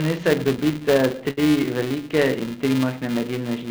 znesek dobite tri velike in tri majhne merilne